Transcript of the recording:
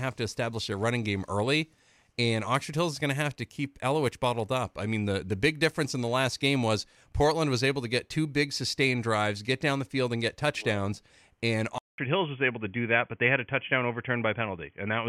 have to establish their running game early and Oxtail is going to have to keep Elowich bottled up. I mean, the, the big difference in the last game was Portland was able to get two big sustained drives, get down the field, and get touchdowns. And Oxford Hills was able to do that, but they had a touchdown overturned by penalty, and that